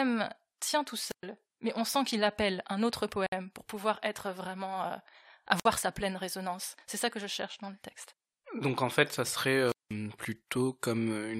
poème tient tout seul mais on sent qu'il appelle un autre poème pour pouvoir être vraiment avoir sa pleine résonance. C'est ça que je cherche dans le texte. Donc en fait, ça serait plutôt comme euh, une